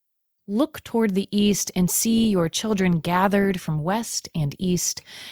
Look toward the east and see your children gathered from west and east